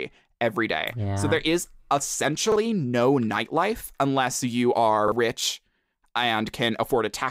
every day. Yeah. So there is essentially no nightlife unless you are rich and can afford a